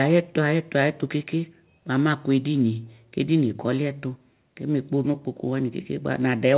ayɛtʋ ayɛtʋ keke bʋa makʋ edinie nedinie kɔliɛtʋ keme kpono kpokʋ wani keke bʋa nadʋ